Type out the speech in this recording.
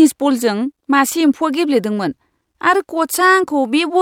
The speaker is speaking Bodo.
बलजों मासे एम्फौआ गेब्लेदोंमोन आरो क'चआ आंखौ बे